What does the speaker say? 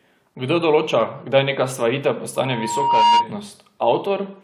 Kdo določa, kdaj neka stvaritev postane visoka umetnost, avtor